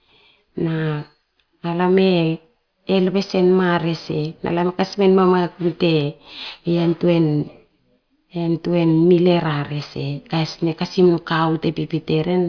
na alam lbe sen ma rese na lam e kasmenma makum te yanteuin mill era rese. Kasimnu kawu te pipite ren